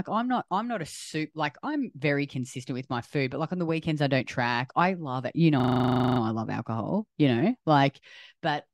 I'm not I'm not a soup like I'm very consistent with my food, but like on the weekends I don't track. I love it. You know I love alcohol, you know? Like but